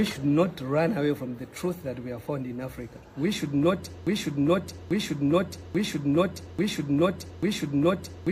should not run away from the truth that we are found in Africa. We should not